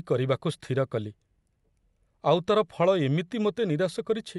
କରିବାକୁ ସ୍ଥିର କଲି, ଆଉ ତାର ଫଳ ଏମିତି ମୋତେ ନିରାଶ କରିଛି।